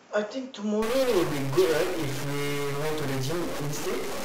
I think tomorrow will be good right if we went to the gym instead